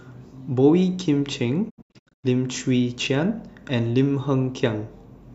Boey Kim Cheng Lim Chwee Chian and Lim Hng Kiang